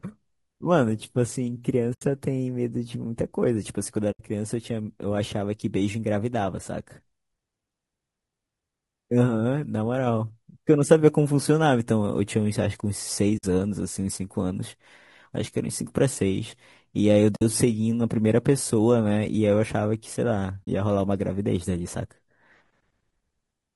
Mano, tipo assim, criança tem medo de muita coisa, tipo assim, quando eu era criança eu tinha, eu achava que beijo engravidava, saca? Aham, na moral. Porque eu não sabia como funcionava, então eu tinha uns, acho que uns seis anos, assim, uns cinco anos. Acho que era uns cinco para seis. E aí eu dei o selinho na primeira pessoa, né? E aí eu achava que, sei lá, ia rolar uma gravidez dali, saca?